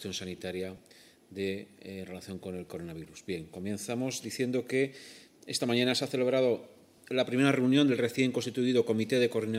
sanitaria de eh, relación con el coronavirus. Bien, comenzamos diciendo que esta mañana se ha celebrado la primera reunión del recién constituido Comité de